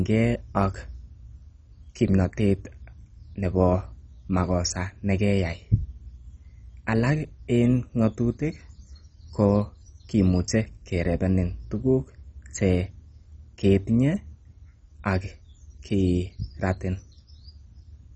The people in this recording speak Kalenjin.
ak kimnatet nebo makosa nekeyai alak en ng'atutik ko kimuche kerepenin tugukvche ketinye ak keratin.